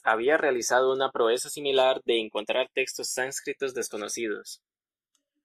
había realizado una proeza similar, de encontrar textos sánscritos desconocidos.